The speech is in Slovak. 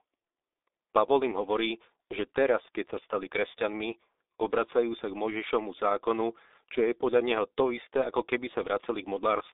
Pavol im hovorí, že teraz, keď sa stali kresťanmi, obracajú sa k Mojžišovmu zákonu, čo je podľa neho to isté, ako keby sa vracali k modlárstvu,